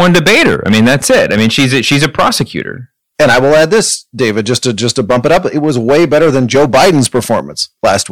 debater. I mean, that's it. I mean, she's a, she's a prosecutor. And I will add this, David, just to just to bump it up, it was way better than Joe Biden's performance last